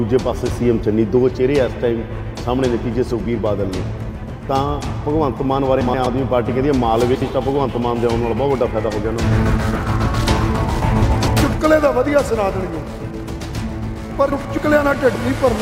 ਦੂਜੇ ਪਾਸੇ ਸੀਐਮ ਚੰਨੀ ਦੋ ਚਿਹਰੇ ਇਸ ਟਾਈਮ ਸਾਹਮਣੇ ਨੇ ਤੀਜੇ ਸੁਖਬੀਰ ਬਾਦਲ ਨੇ ਤਾਂ ਭਗਵੰਤ ਮਾਨ ਵਾਰੇ ਆਮ ਆਦਮੀ ਪਾਰਟੀ ਕਹਿੰਦੀ ਹੈ ਮਾਲਵੇ ਤਾਂ ਭਗਵੰਤ ਮਾਨ ਦੇ ਆਉਣ ਨਾਲ ਬਹੁਤ ਵੱਡਾ ਫਾਇਦਾ ਹੋ ਗਿਆ ਨੂੰ ਚੁਟਕਲੇ ਦਾ ਵਧੀਆ ਸੁਣਾ ਦੇਣਗੇ ਪਰ ਚੁਟਕਲਿਆਂ ਨਾਲ ਢਿੱਡ ਨਹੀਂ ਭਰਨਾ